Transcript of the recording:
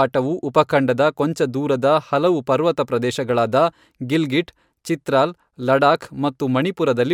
ಆಟವು ಉಪಖಂಡದ ಕೊಂಚ ದೂರದ ಹಲವು ಪರ್ವತ ಪ್ರದೇಶಗಳಾದ ಗಿಲ್ಗಿಟ್, ಚಿತ್ರಾಲ್, ಲಡಾಖ್ ಮತ್ತು ಮಣಿಪುರದಲ್ಲಿ